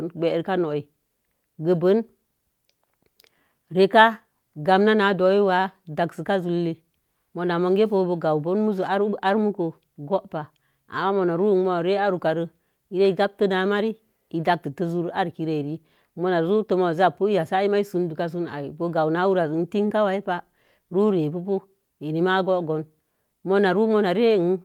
gbəreka no'i. Gbəben reka gam na dowa'e daseka su'ui. Muna n bo̱o gawə gommu zo goɓa. Ama maru an mare arukare i re e gamte na mari, i datete sw'ui a raeki ere. ma ruto ma zabu'i ma iya saka ma i sundukakan. I boo gawo na hura ase an tinka pan pa. ru'u rebubu t ene ma gee gon, ma na ru ma re.